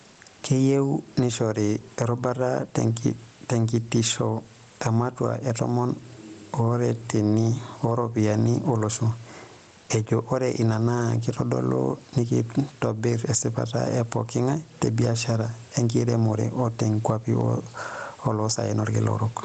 Keyieu neishori erubata tenkitisho ematua e tomon ooreteni ooropiyiani olosho, ejoo oree ina naa keitodolu, naakeitobir esipata e pookingay te biashara e nkiremore too nkuapi oloosaen olkila orok.